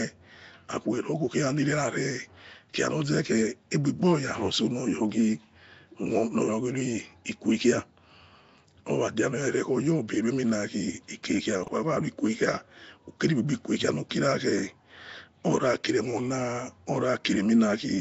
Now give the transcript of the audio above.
akhua likho kha lira re loze he aigbe oya isosome yo ughe ure aighoi ikue khan oide or lure rekha oyo abe rekha rekha ikhue kere abeghi iukhue kha ora kiri emona lakhi